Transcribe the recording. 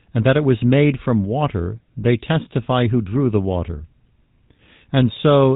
And that it was made from water, they testify who drew the water. And so,